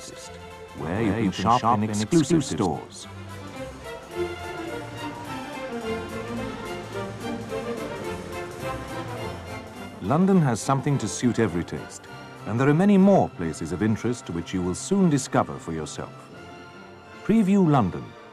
smartest, where you can shop in exclusive stores. London has something to suit every taste, and there are many more places of interest which you will soon discover for yourself. Preview London